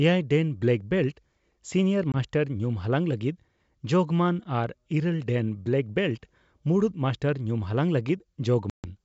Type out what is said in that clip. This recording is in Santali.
ᱮᱭᱟᱭ dan black belt senior master ᱧᱩᱢᱦᱟᱞᱟᱝ ᱞᱟᱹᱜᱤᱫ ᱡᱚᱜᱽᱢᱟᱱ ᱟᱨ ᱤᱨᱟᱹᱞ ᱰᱮᱱ ᱵᱞᱮᱠ ᱵᱮᱞᱴ ᱢᱩᱲᱩᱫ ᱢᱟᱥᱴᱟᱨ ᱧᱩᱢᱦᱟᱞᱟᱝ ᱞᱟᱹᱜᱤᱫ ᱡᱚᱜᱽᱢᱟᱱ ᱾